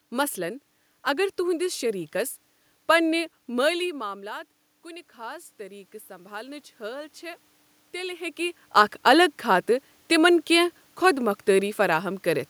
مثلن، اگر تہٕنٛدِس شٔریٖکس بنٕنۍ مٲلی معاملات کنہِ خاص طٔریٖقہٕ سبنھالنٕچ ہٲل چھےٚ، تیٚلہِ ہیٚکہِ اَکھ اَلگ کھاتہٕ تِمن کیٚنٛہہ خۄد مۄختٲری فراہم کٔرِتھ۔